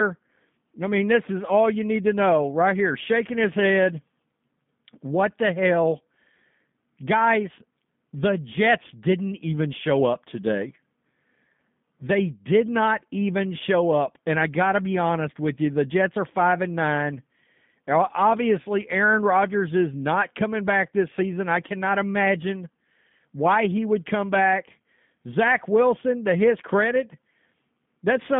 I mean, this is all you need to know. Right here, shaking his head. What the hell? Guys, the Jets didn't even show up today. They did not even show up. And I got to be honest with you, the Jets are 5 and 9. Obviously, Aaron Rodgers is not coming back this season. I cannot imagine why he would come back. Zach Wilson, to his credit, that some